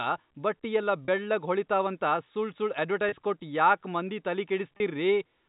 ಬಟ್ಟಿಯೆಲ್ಲ ಬೆಳ್ಳಗ್ ಹೊಳಿತಾವಂತ ಸುಳ್ಸುಳ್ ಅಡ್ವಟೈಸ್ ಕೊಟ್ ಯಾಕ್ ಮಂದಿ ತಲಿಕೆಡಸ್ತೀರ್ರೀ,